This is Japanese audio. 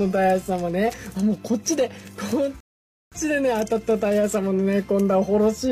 のダイヤ様ね。あ、もうこっちで、こっちでね、当たったダイヤ様のね、今度はホし仕